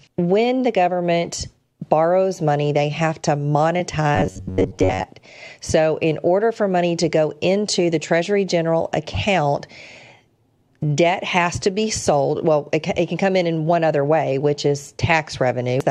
When the government borrows money, they have to monetize the debt. So, in order for money to go into the Treasury General account, debt has to be sold. Well, it, can come in in one other way, which is tax revenue.